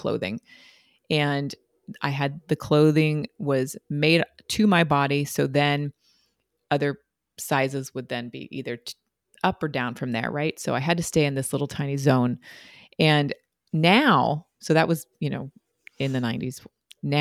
clothing. And I had the clothing was made to my body. So then other sizes would then be either t- up or down from there, right? So I had to stay in this little tiny zone. And now, so that was, you know, in the 90s.